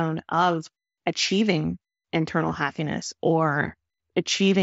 of achieving internal happiness or achieving